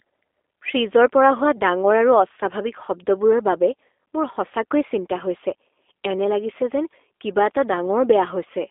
ফ্ৰিজৰ পৰা হোৱা ডাঙৰ আৰু অস্বাভাৱিক শব্দবোৰৰ বাবে মোৰ সঁচাকৈয়ে চিন্তা হৈছে, এনে লাগিছে যেন কিবা এটা ডাঙৰ বেয়া হৈছে।